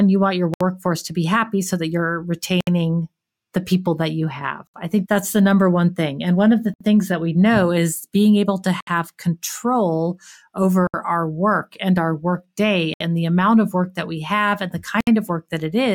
you want your workforce to be happy so that you're retaining the people that you have. I think that's the number one thing. And one of the things that we know mm. is being able to have control over our work and our work day and the amount of work that we have and the kind of work that it